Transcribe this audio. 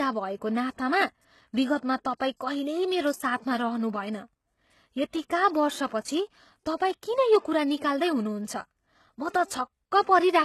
भएको नातामा विगतमा तपाईँ कहिल्यै मेरो साथमा रहनुभएन। यतिका वर्षपछि तपाईँ किन यो कुरा निकाल्दै हुनुहुन्छ? म त छक्क परिराखेको